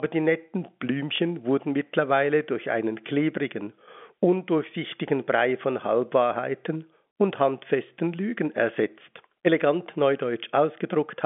die netten Blümchen wurden mittlerweile durch einen klebrigen, undurchsichtigen Brei von Halbwahrheiten und handfesten Lügen ersetzt. Elegant neudeutsch ausgedruckt